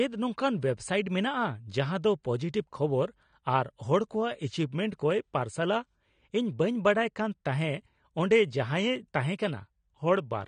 ᱪᱮᱫ ᱱᱚᱝᱠᱟᱱ ᱳᱭᱮᱵᱥᱟᱭᱤᱴ ᱢᱮᱱᱟᱜᱼᱟ ᱡᱟᱦᱟᱸ ᱫᱚ ᱯᱚᱡᱤᱴᱤᱵᱷ ᱠᱷᱚᱵᱚᱨ ᱟᱨ ᱦᱚᱲ ᱠᱚᱣᱟᱜ ᱮᱪᱤᱵᱷᱢᱮᱱᱴ ᱠᱚᱭ ᱯᱟᱨᱥᱟᱞᱟ ? ᱤᱧ ᱵᱟᱹᱧ ᱵᱟᱰᱟᱭ ᱠᱟᱱ ᱛᱟᱦᱮᱸᱜ ᱚᱸᱰᱮ ᱡᱟᱦᱟᱸᱭᱮ ᱛᱟᱦᱮᱸᱠᱟᱱᱟ ᱾ (ᱦᱚᱲ ᱒)